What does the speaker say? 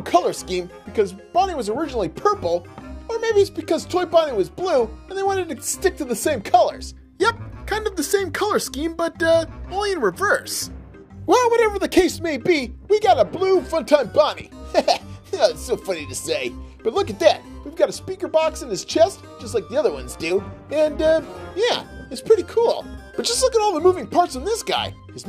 color scheme because Bonnie was originally purple, or maybe it's because Toy Bonnie was blue and they wanted to stick to the same colors. Yep, kind of the same color scheme, but uh, only in reverse. Well, whatever the case may be, we got a blue Funtime Bonnie. it's so funny to say. But look at that. We've got a speaker box in his chest, just like the other ones do. And, uh, yeah, it's pretty cool. But just look at all the moving parts on this guy. His